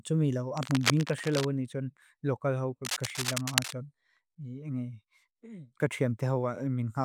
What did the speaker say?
tsumilau. Apung binkashilau ni tson lokal hawk kashilama tson. Inge katsiyam te hawa, iming